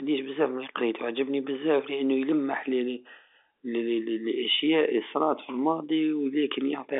معنديش بزاف ملي قريتو عجبني بزاف لأنو يلمح لل لل- الأشياء الي صرات في الماضي ولكن يعطي